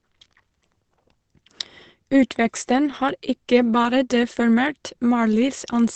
Utveksten har ikke bare deformert Marlies